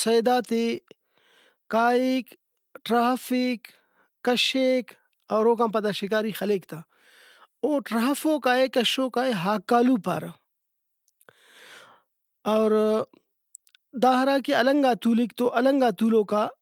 سیداتے کائک ٹراہفک کشیک اور اوکان پدا شکاری خلیک تا او ٹراہفوکائے کشوکائے ہاکالوپارہ اور دا ہرا کہ ہلنگا تولک تو ہلنگا تولوکا